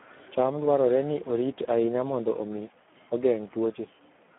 cham dwarore ni orit ahinya mondo omi ogeng' tuoche